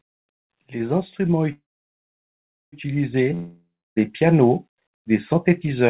Les instruments utilisés des pianos, des synthétiseurs